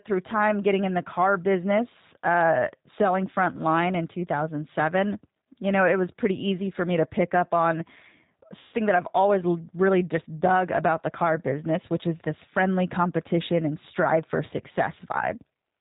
through time, getting in the car business, uh, selling Frontline in 2007. You know, it was pretty easy for me to pick up on something that I've always really just dug about the car business, which is this friendly competition and strive for success vibe.